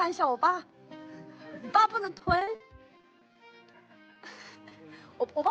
一下我爸，爸不能吞。我我爸